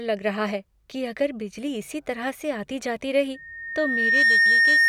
लग रहा है कि अगर बिजली इसी तरह से आती जाती रही, तो मेरे बिजली के